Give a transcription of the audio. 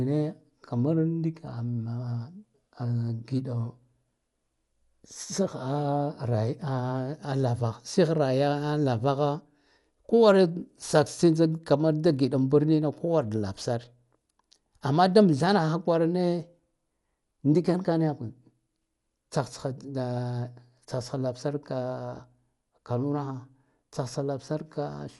kamar ndika aa giɗa sihha ray aa lavaha sih rayya avaha kware sakstsin tsa tsg da kamar la giɗa barnina kowar da lavdar amma da amtanahha kwarana ndiken nga niha tsahtsha da tsatsha lavsar a kanunaha tsatsha lavtar ka